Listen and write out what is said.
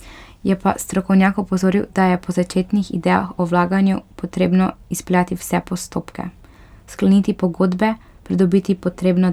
Je pa strokovnjak opozoril, da je po začetnih idejah o vlaganju potrebno izpeljati vse postopke, skleniti pogodbe, pridobiti potrebna